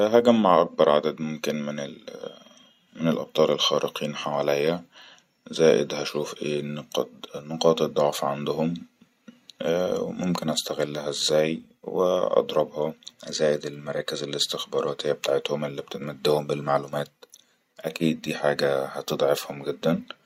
هجمع أكبر عدد ممكن من الأبطال الخارقين حوليا و واشوف نقاط الضعف اللي عندهم واضربها زائد مراكز الاسنخبارات اللي هي بتعتهم اللي بتمدهم بالمعلومات اكيد دي حاجه هتضعفهم جدن